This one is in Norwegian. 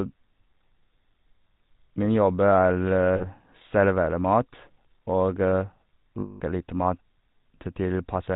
min jobb er servere mat og lage litt mat til